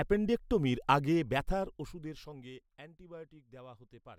অ্যাপেণ্ডেক্টমির আগে ব্যথার ওষুধের সঙ্গে অ্যান্টিবায়োটিক দেওয়া হতে পারে।